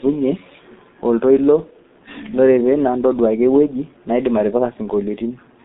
oltoito e orevena ntoduaki ewueji naidim atipika sinkoliotin